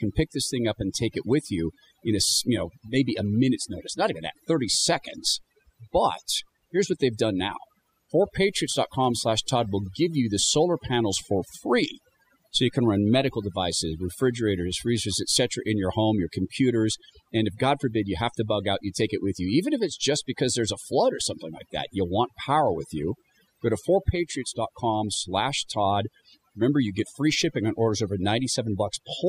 can pick this thing up and take it with you in a, you know, maybe a minute's notice, not even that, 30 seconds. But here's what they've done now 4patriots.com slash Todd will give you the solar panels for free. So you can run medical devices, refrigerators, freezers, etc. in your home, your computers, and if God forbid you have to bug out, you take it with you. Even if it's just because there's a flood or something like that, you'll want power with you. Go to 4patriots.com slash Todd. Remember, you get free shipping on orders over 97 bucks.